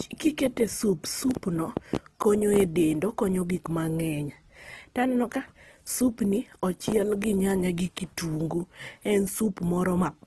kikete sup sup no konyo e dend okonyo gik mang'eny. Taneno ka sup ni ochiel gi nyanya gi kitungu en sup moro